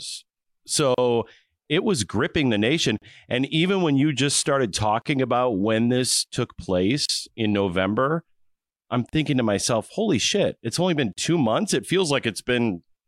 So it was gripping the nation. And even when you just started talking about when this took place in November, I'm thinking to myself, holy shit, it's only been two months. It feels like it's been